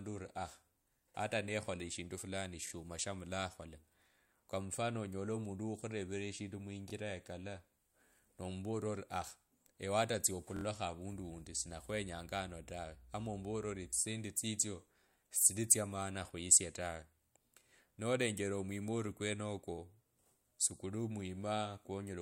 ari aa hata nekhola shindu fulani shiuma shimulakhola kwa mfano onyole omundu ukhurevile eshindu muinjira ya kala nomuvolera ori akha ewe hata tsio ama omuvorere ori etsisendi tsitsyo sitsili tsa maana khuisie tawe. Nolengele omwima shinga kwenoko shikuli omwima kwongela